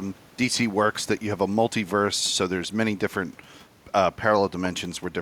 DC works that you have a multiverse, so there's many different uh, parallel dimensions where